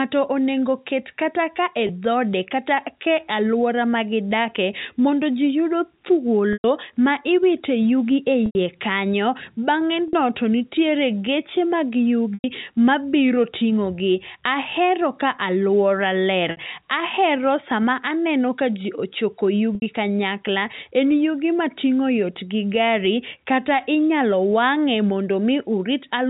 Nga'to onego ket kata ka e dhode kata ka e aluora magidake, mondo jii yudo thuolo maiwite yugi eiye kanyo, bang'eno to nitiere geche mag yugi mabiro ting'ogi. Ahero ka aluora ler, ahero sama aneno ka jii ochoko yugi kanyakla, en yugi mating'o yot gi gari kata inyalo wang'e mondomi urit